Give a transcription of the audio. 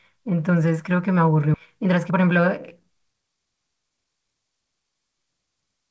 Entonces creo que me aburre Mientras que, por ejemplo, eh,